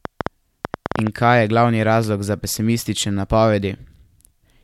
In kaj je glavni razlog za pesimistične napovedi?